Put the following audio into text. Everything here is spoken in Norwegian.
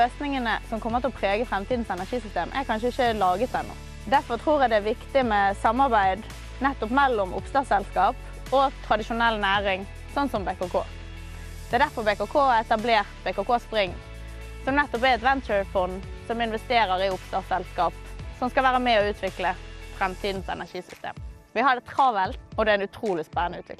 løsningene som kommer til å prege fremtidens energisystem, er kanskje ikke laget ennå. Derfor tror jeg det er viktig med samarbeid nettopp mellom oppstartsselskap og tradisjonell næring, sånn som BKK. Det er derfor BKK har etablert BKK Spring, som nettopp er et venturefond som investerer i oppstartsselskap som skal være med å utvikle fremtidens energisystem. Vi har det travelt, og det er en utrolig spennende